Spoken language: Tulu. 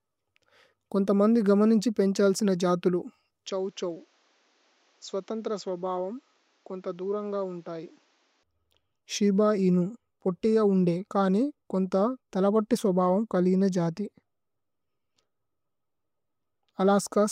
കോന്ത മന്ദി ഗമനിന്ഛു। പേന്ഛാല്സിന ജഥുലു ഛ്ഹോവ് ഛ്ഹോവ് സ്വതന്ത്ര। സ്വബവമ് കോന്ത ദുരന്ഗ ഉന്തയി ശേബ ഇനു। പോത്തിയ ഉന്ദേ കനി കോന്ത തലപത്തി സ്വബവമ്। കലിന ജഥി അലസ്ക